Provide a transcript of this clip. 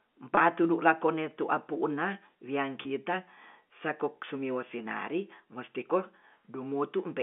patudu lakonne tu apuna wiang kita sekok sumiwesinari mestiko dumutu pe